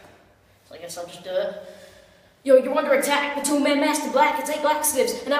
So I guess I'll just do it. Yo, you're under attack. The two men master black, I take laxatives, and have